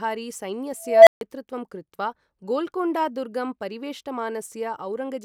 सैन्यस्य नेतृत्वं कृत्वा गोल्कोण्डा दुर्गं परिवेष्टमानस्य